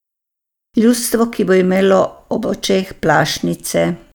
Ljudstvo, ki bo imelo ob očeh plašnice.